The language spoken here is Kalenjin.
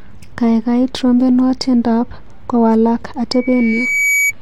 Kaikai trompenwa tyendap kowalak atebenyu.